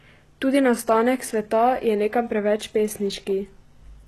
Tudi nastanek sveta je nekam preveč pesniški.